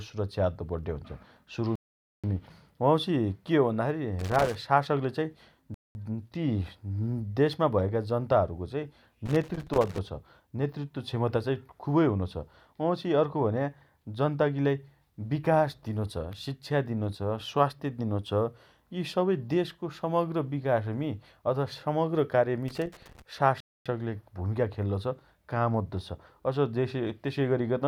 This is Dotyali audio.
सुरक्षा अद्द पड्डे हुन्छ । सुरुन वाउँछि के भन्दाखेरी राजा शासकले चाइ ती हूँहूँ देशमा भएका जनताहरुको चाइ नेतृत्व अद्दोछ । नेतृत्व क्षमता चाइ खुबै हुनोछ । वाउँछि अर्को भन्या जनतागीलाई विकास दिनोछ । शिक्षा दिनोछ । स्वास्थ्य दिनोछ । यी सबै देशको समग्र विकासमी अथवा समग्र कार्यमी चाइ शासकले भूमिका खेल्लोछ । काम अद्दोछ । अझ जेस तेसोइ अरिकन